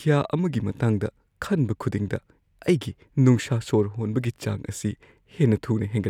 ꯑꯃꯒꯤ ꯃꯇꯥꯡꯗ ꯈꯟꯕ ꯈꯨꯗꯤꯡꯗ ꯑꯩꯒꯤ ꯅꯨꯡꯁꯥꯁꯣꯔ ꯍꯣꯟꯕꯒꯤ ꯆꯥꯡ ꯑꯁꯤ ꯍꯦꯟꯅ ꯊꯨꯅ